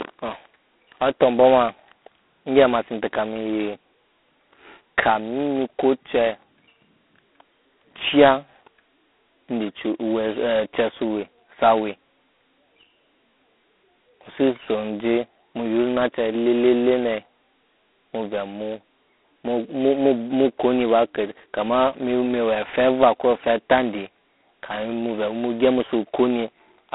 atɔmbɔ ma egya ema sin teka emi iye kamin mi ko ocɛ ciya enda ejut ocɛ si we musu sun je jej ya oncɛ de le ne nu vɛ emu ko ni ba kama emi we afɛ ava ko atat ende kamin mu vɛ emu gyɛp musu ko